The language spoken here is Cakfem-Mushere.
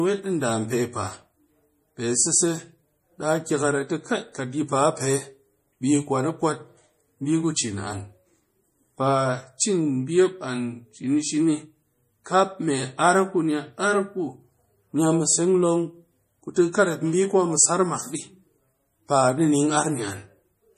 weet di dampe paa, pe sɨse, daa kyakar a te, kat yi paa pe ɓe yi kwan a kwat bii ku cin an. Paa cin bii mop an shini shini, kap mee ar ku ni a ar ku ni a mɨ seng long ku tɨ a kat rep bii ku a mɨ sar mak di, paa di ning ar ni an,